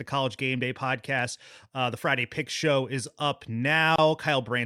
the College Game Day podcast. Uh, the Friday Pick Show is up now. Kyle Brandt's